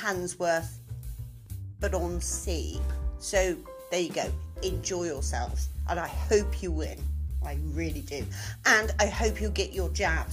Handsworth, but on sea. So, there you go. Enjoy yourselves, and I hope you win. I really do. And I hope you'll get your jabs